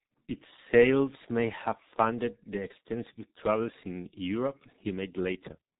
Its sales may have funded the extensive travels in Europe he made later.